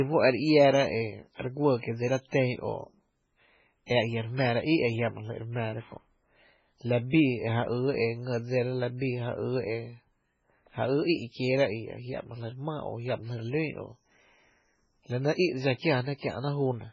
juó’ re iáára e re guóo kie’ dsira ten e a jia’ re jmⱥⱥra í’ e a jiama jly’ re jmⱥⱥra kö’ la bii e ja yy e ngý dsira, la bii e ja yy e ja ýý í’ kieera e a jiama jlý’ re jmⱥⱥ o jiama jly’ re lún, la nɇ í e xa kiaa jná kiä’ juu nɇ.